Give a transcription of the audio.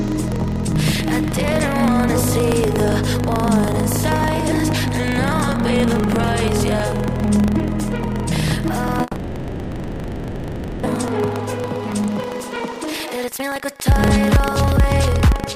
I didn't wanna see the warning signs, and now I'll be the price, yeah. Oh, It hits me like a tidal wave.